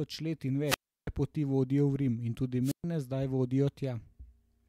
let in poti vodijo v Rim in tudi mene zdaj vodijo tja.